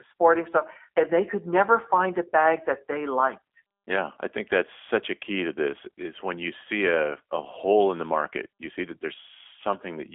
sporting stuff and they could never find a bag that they liked yeah, I think that's such a key to this is when you see a, a hole in the market, you see that there's something that